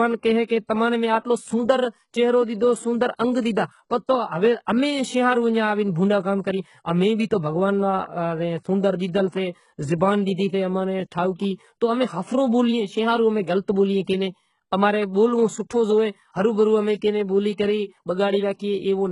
ناں کے بھی مسئلا اہیں، گاڈی نے کاگڑ میں کافی مسئلہ فالٹ ہوئیں تو چیک کرنڑو پڑے کہ چیم ہے چیم نہیں تو سیل لیٹر نو کام ہوئے تو گاڈی لیورائے بھی ڈیئے تو ویسرائے بھی ڈیئے۔ کو گاڈی وارے میں زڑے تو لیوں ری بئے روپیا اماں نیں بھی بسے زائیں۔ گاڈی